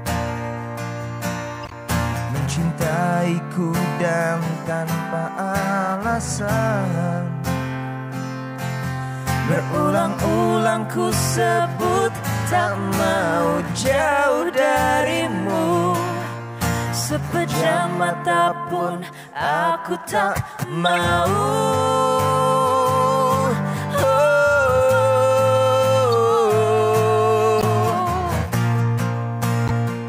Mencintaiku dan tanpa alasan Berulang-ulang ku sebut tak mau jauh Sepejam mata pun aku tak mau